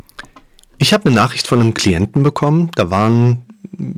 Ich habe eine Nachricht von einem Klienten bekommen, da waren ein